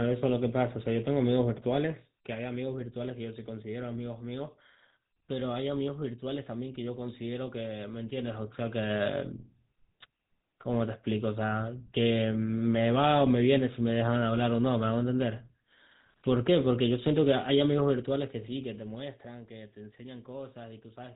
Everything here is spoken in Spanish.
eso es lo que pasa. O sea, yo tengo amigos virtuales, que hay amigos virtuales que yo sí considero amigos míos, pero hay amigos virtuales también que yo considero que, ¿me entiendes? O sea, que, ¿cómo te explico? O sea, que me va o me viene si me dejan hablar o no, ¿me hago entender? ¿Por qué? Porque yo siento que hay amigos virtuales que sí, que te muestran, que te enseñan cosas y tú sabes